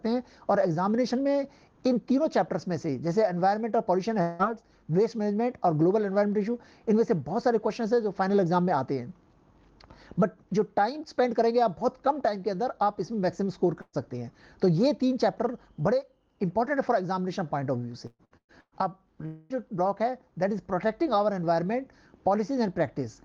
हैं और एग्जामिनेशन में इन तीनों चैप्टर्स में से जैसे एनवायरमेंट और पॉल्यूशन हेजार्ड वेस्ट मैनेजमेंट और ग्लोबल एनवायरमेंट इशू इनमें से बहुत सारे क्वेश्चन है जो फाइनल एग्जाम में आते हैं बट जो टाइम स्पेंड करेंगे आप बहुत कम टाइम के अंदर आप इसमें मैक्सिमम स्कोर कर सकते हैं तो ये तीन चैप्टर बड़े important for examination point of view से अब ब्लॉक है that is protecting our environment policies and practice